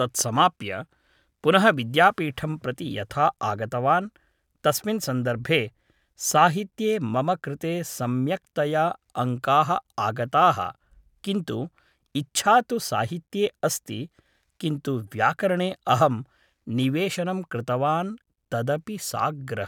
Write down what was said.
तत् समाप्य पुनः विद्यापीठं प्रति यथा आगतवान् तस्मिन् सन्दर्भे साहित्ये मम कृते सम्यक्तया अङ्काः आगताः किन्तु इच्छा तु साहित्ये अस्ति किन्तु व्याकरणे अहम् निवेशनं कृतवान् तदपि साग्रहम्